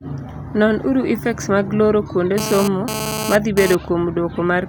Non uru effects mag loro kuonde somo madhibedo kuom duoko mar